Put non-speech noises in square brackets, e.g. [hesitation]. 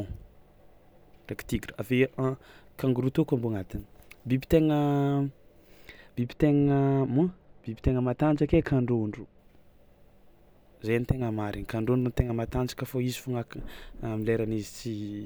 ndraiky tigre, aveo an- kangoro tô koa mbô agnatiny, biby taigna [hesitation] biby taigna [hesitation] moan! Biby taigna matanjaka ay kandrôndro zay ny tegna marigny, kandrôndro no tegna matanjaka fa izy faogna ak- amin'ny lairany izy tsy